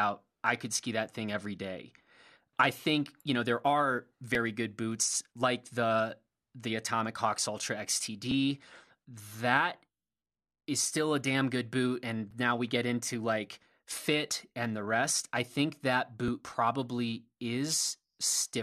about I could ski that thing every day. I think, you know, there are very good boots like the the Atomic Hawx Ultra XTD. That is still a damn good boot and now we get into like fit and the rest. I think that boot probably is stiffer